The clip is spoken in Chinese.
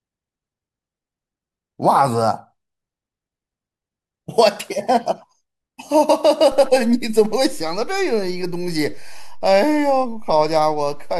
袜子。我天 你怎么会想到这样一个东西？哎呦，好家伙，快